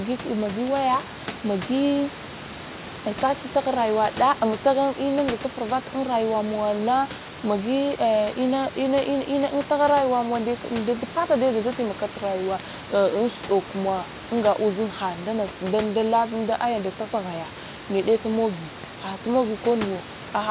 magi waya magi searching taghun inunda tafara vata unrayuwamowna magi ina’ina ina’ina taghun rayuwamowa dai part dai datamok turayuwa unsudokomuwa unga ushinha ndana ndalat aya da dzaghaya need tumoyi hatumogu konnuwudo ahad